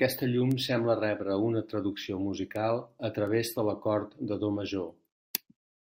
aquesta llum sembla rebre una traducció musical a través de l'acord de do major.